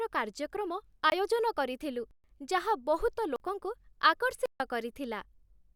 କାର୍ଯ୍ୟକ୍ରମ ଆୟୋଜନ କରିଥିଲୁ, ଯାହା ବହୁତ ଲୋକଙ୍କୁ ଆକର୍ଷିତ କରିଥିଲା।